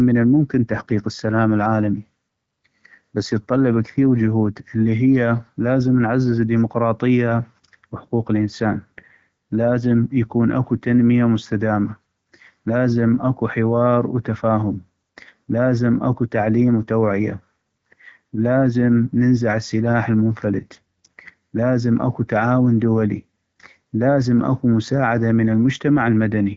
من الممكن تحقيق السلام العالمي ، بس يطلب كثيغ جهود. الي هي :- لازم نعزز الديمقراطية وحقوق الانسان ،لازم يكون اكو تنمية مستدامة ، لازم اكو حوار وتفاهم ، لازم اكو تعليم وتوعية ، لازم ننزع السلاح المنفلت ، لازم اكو تعاون دولي ، لازم اكو مساعدة من المجتمع المدني